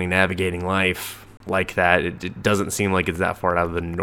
navigating life like that. It, it doesn't seem like it's that far out of the norm